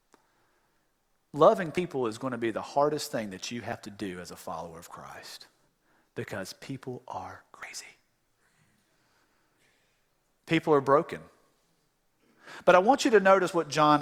Loving people is going to be the hardest thing that you have to do as a follower of Christ because people are crazy. People are broken. But I want you to notice what John